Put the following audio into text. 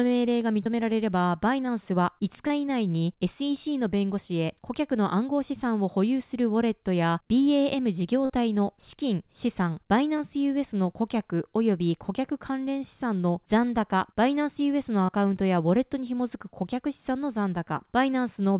命令が認められれば、バイナンスは5日以内に SEC の弁護士へ顧客の暗号資産を保有するウォレットや BAM 事業体の資金、資産、バイナンス US の顧客及び顧客関連資産の残高、バイナンス US のアカウントやウォレットに紐づく顧客資産の残高、バイナンスの